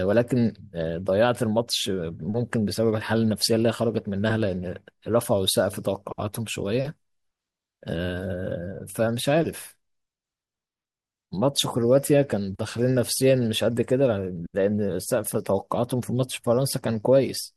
ولكن آه، ضيعت الماتش ممكن بسبب الحالة النفسية اللي هي خرجت منها لأن رفعوا سقف توقعاتهم شوية آه، فمش عارف ماتش كرواتيا كان داخلين نفسيا مش قد كده لأن لأن سقف توقعاتهم في ماتش فرنسا كان كويس